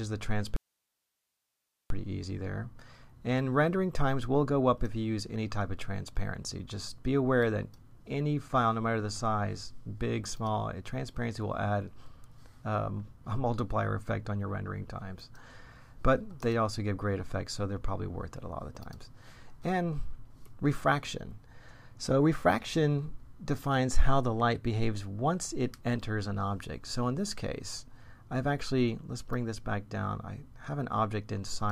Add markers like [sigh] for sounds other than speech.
the transparency pretty easy there. And rendering times will go up if you use any type of transparency. Just be aware that any file, no matter the size, big, small, transparency will add um, a [laughs] multiplier effect on your rendering times. But they also give great effects, so they're probably worth it a lot of the times. And refraction. So refraction defines how the light behaves once it enters an object. So in this case, I've actually, let's bring this back down. I have an object inside